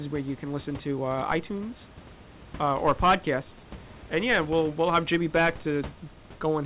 where you can listen to uh, iTunes uh, or podcasts. And yeah, we'll we'll have Jimmy back to go on